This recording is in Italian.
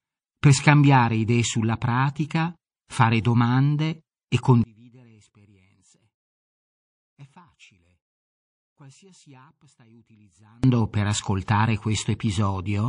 per scambiare idee sulla pratica, fare domande e condividere esperienze. È facile. Qualsiasi app stai utilizzando per ascoltare questo episodio,